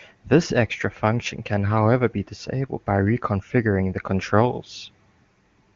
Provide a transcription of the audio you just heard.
This extra function can however be disabled by reconfiguring the controls.